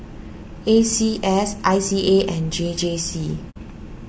A C S I C A and J J C